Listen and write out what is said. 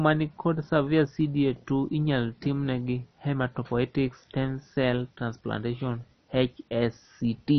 manikod severe CDA 2 inyalo timnegi hematopoietic stem cell transplantation (HSCT).